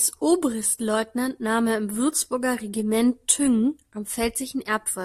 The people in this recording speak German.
Obristleutnant nahm er im Würzburger Regiment Thüngen am Pfälzischen